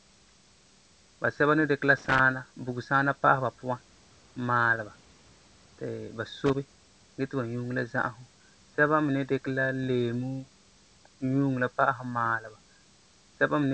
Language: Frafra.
Basɛba ni dikɛ la saana, bugum saana pa'asɛ ba puan maalɛ ba ti ba sobe gee ti ba nyuuŋo la za'asum. Sɛba me ni dikɛ la leemu nyuuŋo la pa'asɛ maalɛ ba. Sɛba me ni